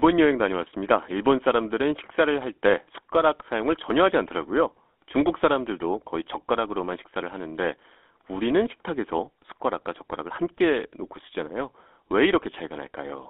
일본 여행 다녀왔습니다. 일본 사람들은 식사를 할 때 숟가락 사용을 전혀 하지 않더라고요. 중국 사람들도 거의 젓가락으로만 식사를 하는데 우리는 식탁에서 숟가락과 젓가락을 함께 놓고 쓰잖아요. 왜 이렇게 차이가 날까요?